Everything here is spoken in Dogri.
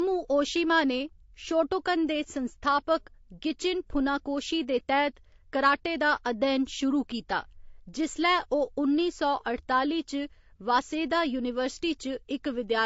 ओशीमा ने शोटोकन दे संस्थापक गिचिन फुनाकोशी दे तैह्‌‌‌त कराटे दा अध्ययन शुरू कीता, जिसलै ओह्‌‌ उन्नी सौ अठताली च वासेदा यूनीवर्सिटी च इक